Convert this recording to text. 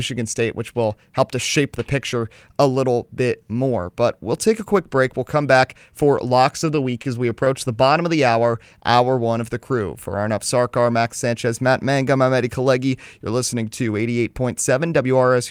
Michigan State, which will help to shape the picture a little bit more. But we'll take a quick break. We'll come back for locks of the week as we approach the bottom of the hour, hour one of the crew. For Arnav Sarkar, Max Sanchez, Matt Mangam, I'm Eddie Kalegi. You're listening to 88.7 WRSU